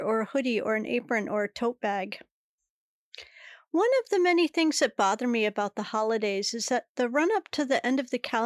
or a hoodie or an apron or a tote bag. One of the many things that bother me about the holidays is that the run up to the end of the calendar